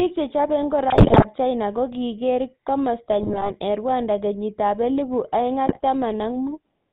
chechopei ngoreik ab China kokiker kimosta nywa eng Rwanda kenyit ab elipu aeng ak taman ak.mut.